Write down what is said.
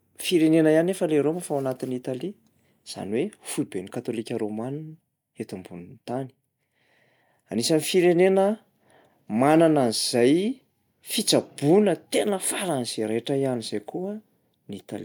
firenena ihany nefa le Roma fa ao anatin'Italy, zany hoe foiben'ny katôlika romana eto ambonin'ny tany. Anisan'ny firenena manana an'zay fitsaboana tena faran'izay raitra ihany izay koa ny